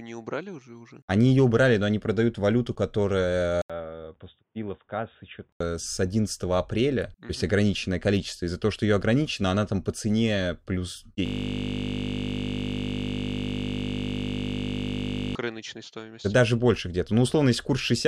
не убрали уже уже? Они ее убрали, но они продают валюту, которая э, поступила в кассы что-то с 11 апреля, mm-hmm. то есть ограниченное количество. Из-за того, что ее ограничено, она там по цене плюс 10 рыночной стоимости. Даже больше где-то. Ну, условно, если курс 60,